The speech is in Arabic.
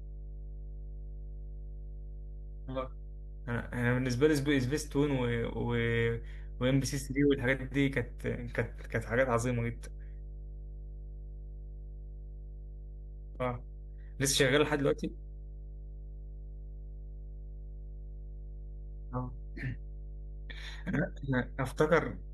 آه، انا أنا بالنسبه لي سب- سبيس تون و و وام بي سي 3 والحاجات دي كانت كانت كانت حاجات عظيمه جدا اه لسه شغال لحد دلوقتي اه أنا- أنا افتكر